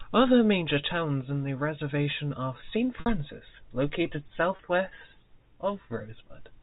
Other major towns in the reservation are Saint Francis, located southwest of Rosebud.